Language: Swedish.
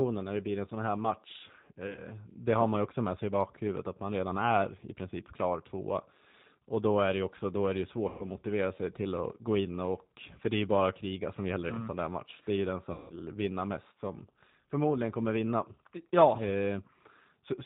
när det blir en sån här match. Eh, det har man ju också med sig i bakhuvudet att man redan är i princip klar tvåa. Och då är det ju också då är det ju svårt motivera sig till att gå in och, för det är ju bara att kriga som gäller i en mm. sån där match. Det är ju den som vinna mest som förmodligen kommer vinna. Ja. Eh, så,